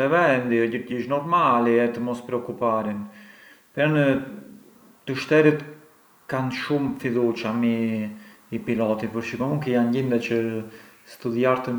te vendi, ë gjërgjish normali e të mos preokuparen, pranë të shterët kan shumë fiducia mbi pilotin, përçë comunque jan gjinde çë studiartën